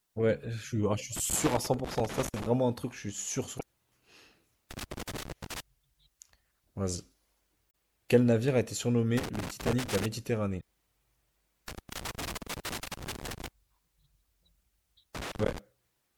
Ouais, je suis, ah, je suis sûr à 100%. Ça, c'est vraiment un truc, je suis sûr, sûr, Vas-y. Quel navire a été surnommé le Titanic de la Méditerranée? Ouais.